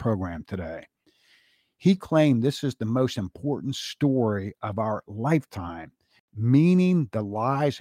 program today. He claimed this is the most important story of our lifetime, meaning the lies